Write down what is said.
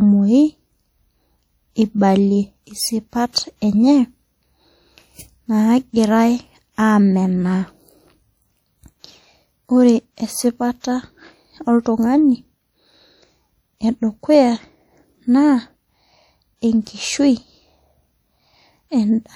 enkumoyu, eibalie isipat enye naagirai aamenaa. Ore esipata oltung'ani e dukuya naa enkishui, endaa,